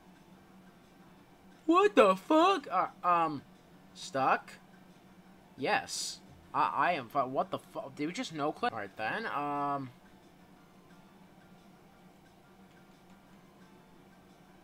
What the fuck? Uh, um, stuck? Yes. I, I am What the fuck? Did we just no clip? Alright then, um...